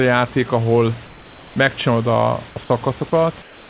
játék, ahol megcsinálod a, a szakaszokat,